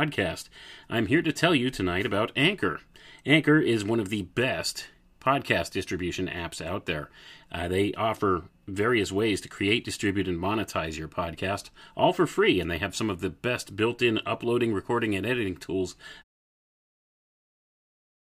podcast. I'm here to tell you tonight about Anchor. Anchor is one of the best podcast distribution apps out there. Uh, they offer various ways to create, distribute, and monetize your podcast, all for free, and they have some of the best built in uploading, recording, and editing tools available in the industry